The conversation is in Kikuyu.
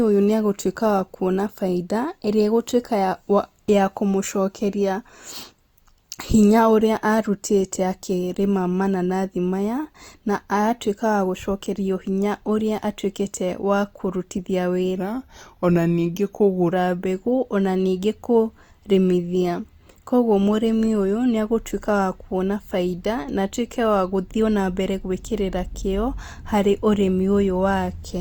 ũyũ nĩ ekwona baita ĩrĩa ĩgũtuĩka ya kũmũcokeria hinya ũrĩa arutĩte akĩrĩma mananathi maya na agacoka agatuĩka wa gũcokerio hinya ũrĩa arutĩte wa kũrutithia wĩra ona ningĩ kũgũra mbegũ ona ningĩ kũrĩmithia, kwoguo mũrĩmi ũyũ nĩ agũtuĩka wa kwona baita na atuĩke wa gũthiĩ na mbere gwĩkĩra kĩo harĩ ũrĩmi ũyũ wake.